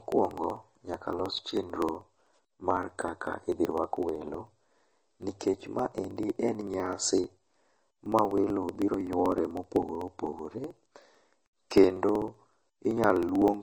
Mokuongo, nyaka los chenro mar kaka idhi rwak welo, nikech maendi en nyasi ma welo biro yuore mopogore opogore, kendo inyalo luong